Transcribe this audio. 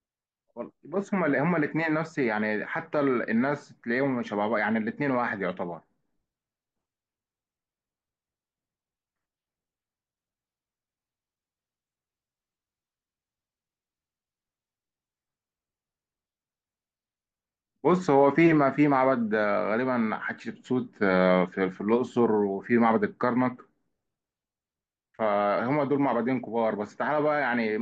وال- بص هما ال- هما الاثنين نفس يعني حتى ال- الناس تلاقيهم شبه بعض يعني الاثنين واحد يعتبر بص هو في ما في معبد آه، غالبا حتشبسوت آه، في في الاقصر وفي معبد الكرنك فهم دول معبدين كبار بس تعالى بقى يعني